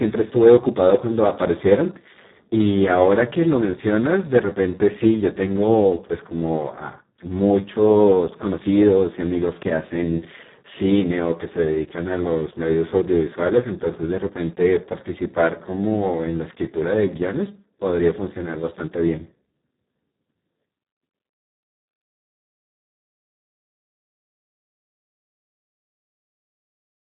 siempre estuve ocupado cuando aparecieron y ahora que lo mencionas, de repente sí, yo tengo pues como a muchos conocidos y amigos que hacen cine o que se dedican a los medios audiovisuales, entonces de repente participar como en la escritura de guiones podría funcionar bastante bien.